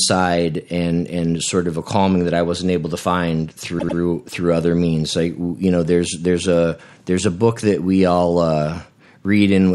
inside and and sort of a calming that I wasn't able to find through through other means. Like you know, there's there's a there's a book that we all uh, read in